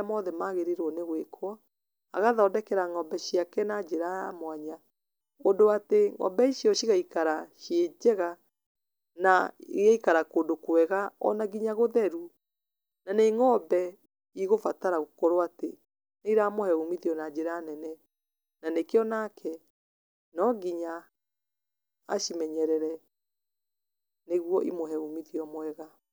magĩrĩirwo nĩ gwĩkwo, agathondekera ng'ombe ciake na njĩra ya mwanya, ũndũ atĩ ngombe icio cigaikara ci njega na igaikara kũndũ kwega ona nginya gũtheru, na nĩ ngombe igũbatara gũkorwo atĩ nĩ iramũhe umithio na njĩra nene, na nĩkĩo nake, no nginya acimenyerere, nĩguo imũhe umithio mwega.